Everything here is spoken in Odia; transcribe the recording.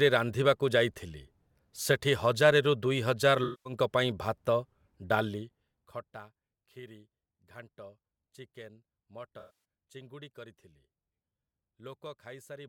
ରାନ୍ଧିବାକୁ ଯାଇଥିଲି । ସେଠି ହଜାରେରୁ ଦୁଇ ହଜାର ପାଇଁ ଭାତ, ଡାଲି, ଖଟା, ଖିରୀ, ଘାଣ୍ଟ, ଚିକେନ, ମଟନ, ଚିଙ୍ଗୁଡ଼ି କରିଥିଲି । ଲୋକ ଖାଇସାରି